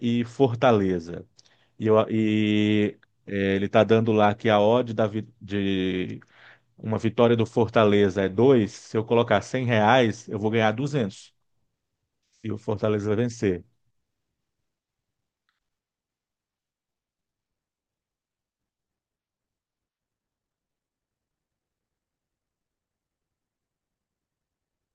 e Fortaleza, e, eu- e, eh, ele tá dando lá que a odd da, vi- de uma vitória do Fortaleza é dois se eu colocar 100 reais, eu vou ganhar 200 e o Fortaleza vai vencer.